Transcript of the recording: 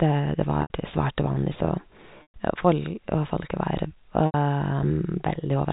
det Det var svært uvanlig, så og fol og folket var veldig